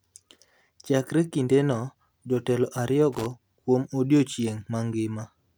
Chakre kindeno, jotelo ariyogo kuom odiechieng’ mangima